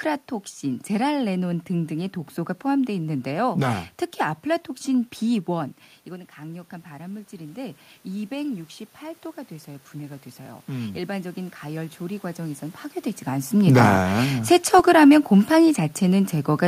오크라톡신, 제랄레논 등등의 독소가 포함되어 있는데요. 네. 특히 아플라톡신 B1 이거는 강력한 발암물질인데 268도가 돼서야 분해가 돼서요. 음. 일반적인 가열 조리 과정에서는 파괴되지가 않습니다. 네. 세척을 하면 곰팡이 자체는 제거가